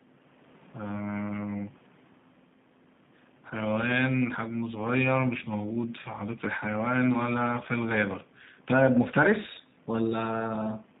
أه... حيوان حجمه صغير مش موجود في حديقة الحيوان ولا في الغابة طيب مفترس ولا